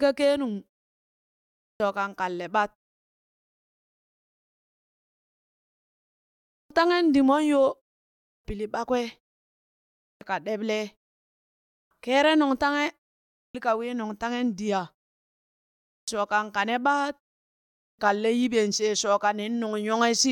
tika keenung shoo kan kanle ɓat. Nungtahen dimon yo pili ɓa kwee teeka ɗeɓlee keere nungtanghe yil ka wii nungtahen diya. shoon kan kane ɓat, kanle yiɓen shee shooka nin nung nyonghe shit,